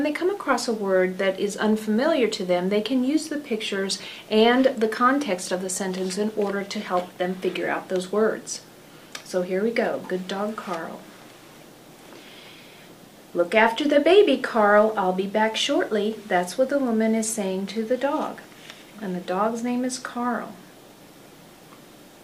they come across a word that is unfamiliar to them, they can use the pictures and the context of the sentence in order to help them figure out those words. So here we go. Good dog, Carl. Look after the baby, Carl. I'll be back shortly. That's what the woman is saying to the dog. And the dog's name is Carl.